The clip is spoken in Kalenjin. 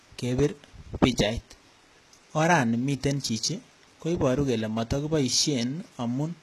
kebir pichait. Orani miten chichi koboru kele moto kiboishen amut